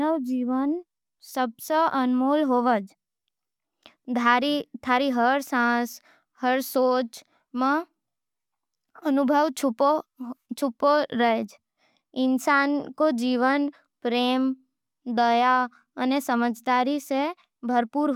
जीवन सबसै अनमोल होवे है। थारी हर सांस, हर सोच में अमूल्य अनुभव छुपा रायज़। इंसान रो जीवन प्रेम, दया अने समझदारी से भरपूर